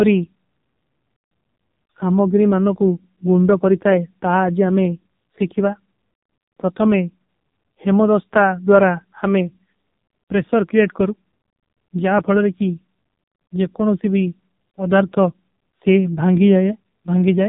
ପରୀ। ସାମୋଗରୀ ମନନ କୁ। ଗୁଂଡୋ କରିତା ହୈ ତାଜ ହମେଂ ସିଖିଵା ପ୍ରଥମେ। ହେମୋଧସ୍ତା ଦ୍ଵାରା ହମେଂ ପ୍ରେସର କ୍ରିଯେଟ କରୂ। ଜାପଲରେ କୀ ଜକ୍କଣୋଂ ସେ ଭୀ ପଦାର୍ଥଵ ସେ। ଭାଂଗୀ ଜାଏ